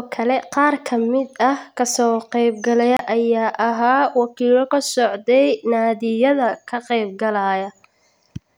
kale qaar ka mid ah ka soo qeyb galayaasha ayaa ahaa wakiilo ka socday naadiyada ka qeyb galaya